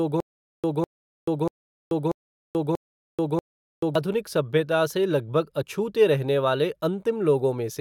लोगों आधुनिक सभ्यता से लगभग अछूते रहने वाले अंतिम लोगों में से